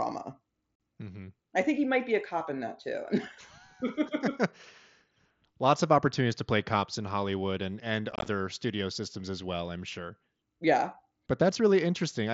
drama mm-hmm I think he might be a cop in that too. Lots of opportunities to play cops in Hollywood and and other studio systems as well, I'm sure. Yeah. But that's really interesting.